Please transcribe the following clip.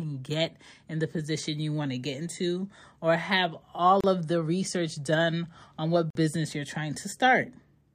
can get in the position you want to get into or have all of the research done on what business you're trying to start.